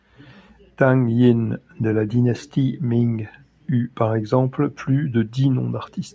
Tang Yin, de la Dynastie Ming eut par exemple plus de dix noms d'artistes.